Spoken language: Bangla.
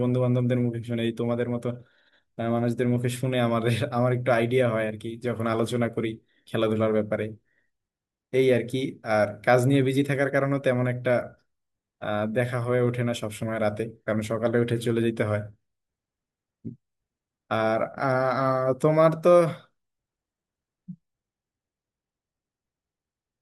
বন্ধু বান্ধবদের মুখে শুনে এই তোমাদের মতো আহ, মানুষদের মুখে শুনে আমার আমার একটু আইডিয়া হয় আর কি যখন আলোচনা করি খেলাধুলার ব্যাপারে এই আর কি আর কাজ নিয়ে বিজি থাকার কারণে তেমন একটা আহ, দেখা হয়ে ওঠে না সবসময় রাতে কারণ সকালে উঠে চলে যেতে হয় আর আহ, আহ, তোমার তো